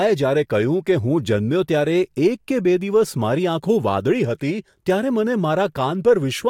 જ્યારે કહ્યું કે જ્યારે હું જન્મ્યો ત્યારે એક કે બે દિવસ મારી આંખો વાદળી હતી ત્યારે મને મારા કાન પર વિશ્વાસ